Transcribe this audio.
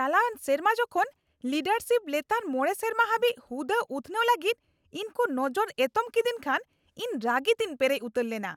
ᱪᱟᱞᱟᱣᱮᱱ ᱥᱮᱨᱢᱟ ᱡᱚᱠᱷᱚᱱ ᱞᱤᱰᱟᱨᱥᱤᱯ ᱞᱮᱛᱟᱲ ᱕ ᱥᱮᱨᱢᱟ ᱦᱟᱹᱵᱤᱡ ᱦᱩᱫᱟᱹ ᱩᱛᱱᱟᱹᱣ ᱞᱟᱹᱜᱤᱫ ᱤᱧᱠᱚ ᱱᱚᱡᱚᱨ ᱮᱛᱚᱢ ᱠᱮᱫᱤᱧ ᱠᱷᱟᱱ ᱤᱧ ᱨᱟᱹᱜᱤ ᱛᱮᱧ ᱯᱮᱨᱮᱡ ᱩᱛᱟᱹᱨ ᱞᱮᱱᱟ ᱾ (ᱠᱟᱹᱢᱤᱭᱟᱹ ᱑)